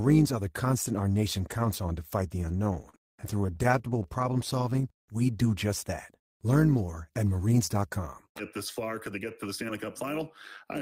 Marines are the constant our nation counts on to fight the unknown. And through adaptable problem solving, we do just that. Learn more at marines.com. Get this far, could they get to the Stanley Cup final? I'd